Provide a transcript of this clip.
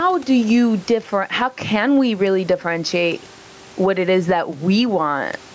do you different how can we really differentiate what it is that we want